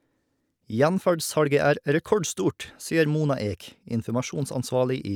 "Gjenferd-salget" er rekordstort, sier Mona Ek, informasjonsansvarlig i